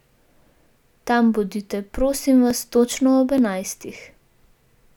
Tam bodite, prosim vas, točno ob enajstih.